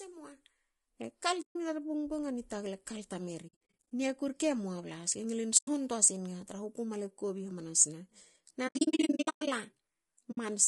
emoa. ge kalta nga tar bongbong ani tagala e kalta meri. Niaku rke moa bla has. ge ngilin ntoa singa tra ha u pumal e kobi hamansana. Na gi ngilin lala i mansa.